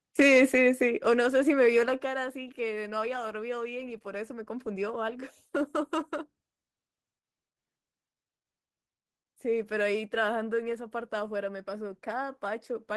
sí, sí, sí. O no sé si me vio la cara así que no había dormido bien y por eso me confundió o algo. Sí, pero ahí trabajando en esa parte de afuera me pasó cada pacho.